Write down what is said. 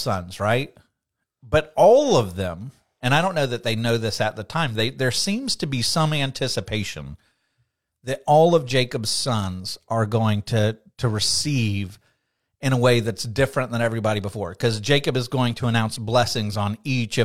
sons, right? But all of them and I don't know that they know this at the time. They, there seems to be some anticipation that all of Jacob's sons are going to, to receive in a way that's different than everybody before because Jacob is going to announce blessings on each of